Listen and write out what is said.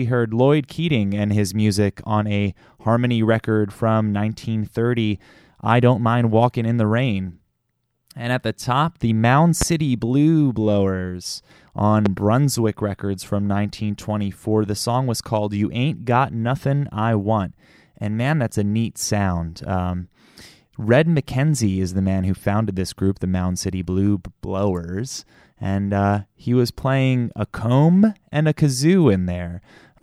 heard Lloyd Keating and his music on a harmony record from 1930, I Don't Mind Walking in the Rain. And at the top, the Mound City Blue Blowers on Brunswick Records from 1924. The song was called You Ain't Got Nothing I Want. And man, that's a neat sound. Um, Red McKenzie is the man who founded this group, the Mound City Blue Blowers, and uh, he was playing a comb and a kazoo in there.